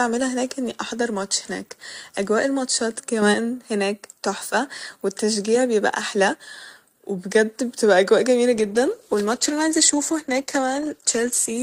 اعملها هناك اني احضر ماتش هناك اجواء الماتشات كمان هناك تحفة والتشجيع بيبقى احلى وبجد بتبقى اجواء جميلة جدا والماتش الل انا عايزه اشوفه هناك كمان تشيلسي